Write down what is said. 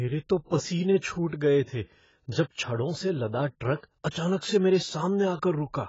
मेरे तो पसीने छूट गए थे जब छड़ों से लदा ट्रक अचानक से मेरे सामने आकर रुका।